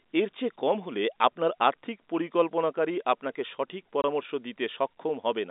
এর চেয়ে কম হলে আপনার আর্থিক পরিকল্পনাকারী আপনাকে সঠিক পরামর্শ দিতে সক্ষম হবেন